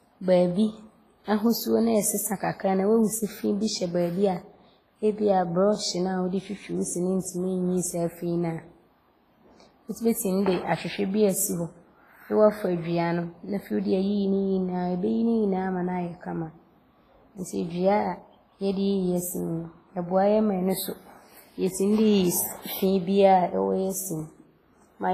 baabi ahosuo no ɔɔsesa kakra a, anaa woahu sɛ fii bi hyɛ baabi a ebia brɔɔhye na wode twitwi wo se no ntim nyi saa fii no a, wobɛtim de ahwehwɛ bi aasi hɔ ne woafa dua no ne afei wode ayiyi ne nyinaa. Wobɛyi ne nyinaa ama ne aayɛ kama nti dua a yɛde yiyi yɛ se mu no, ɔboa yɛ ma yɛtim de yiyi fii biaa ɔwɔ yɛ se mNu ma